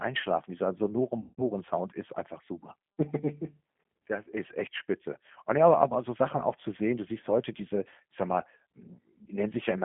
Einschlafen. Dieser sonore Motorensound ist einfach super. Das ist echt spitze. Und ja, aber, aber so Sachen auch zu sehen, du siehst heute diese, ich sag mal, die nennen sich ja immer